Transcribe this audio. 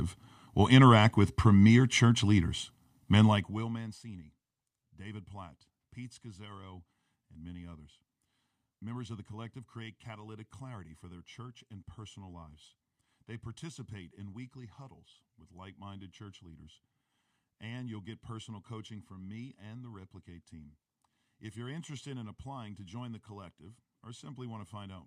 will interact with premier church leaders, men like Will Mancini, David Platt, Pete Scazzero, and many others. Members of the collective create catalytic clarity for their church and personal lives. They participate in weekly huddles with like minded church leaders. And you'll get personal coaching from me and the Replicate team. If you're interested in applying to join the collective or simply want to find out